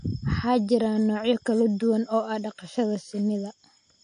Waxaa jira noocyo kala duwan oo ah dhaqashada shinnida